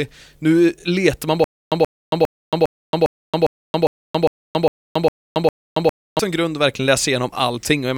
nu letar man bara som grund att verkligen läsa igenom allting och jag